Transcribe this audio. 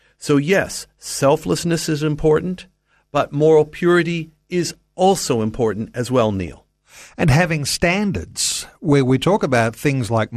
So, yes, selflessness is important, but moral purity is also important as well, Neil. And having standards where we talk about things like